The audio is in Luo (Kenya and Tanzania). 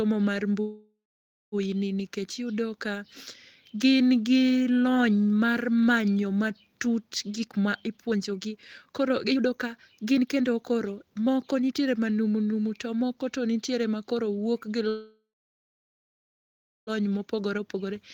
somo mar mbui ni. Nikech iyudo ka, gin gi lony mar manyo matut gik ma ipuonjogi. Koro iyudo ka, gin kendo koro moko nitiere manumu numu, to moko nitiere ma koro wuok gi lony mopogore opogore.